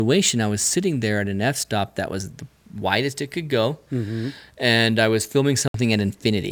situation, I was sitting there at an f stop that was the widest it could go, mm-hmm. and I was filming something at infinity.